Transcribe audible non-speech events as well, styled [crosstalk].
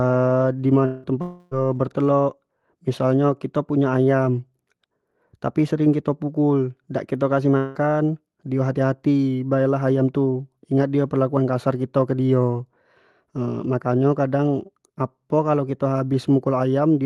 [hesitation] dimano tempat dio betelok, missal nyo kito punyo ayam tapi sering kito pukul dak kito kasih makan, dio hati-hati bae lah ayam tu ingat di perlakuan kasar kito ke dio [hesitation] mako nyo kadang apo kalo kito habis mukul ayam